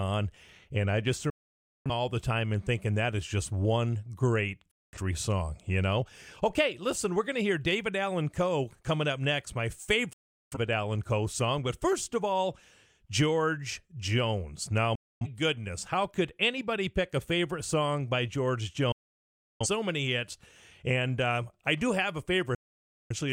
on. And I just all the time and thinking that is just one great country song, you know? Okay, listen, we're going to hear David Allan Coe coming up next, my favorite David Allan Coe song. But first of all, George Jones. Now, goodness, how could anybody pick a favorite song by George Jones? so many hits. And uh, I do have a favorite, actually